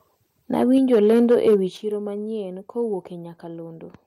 Nawinjo lendo ewi chiro manyien kowuok e nyakalondo.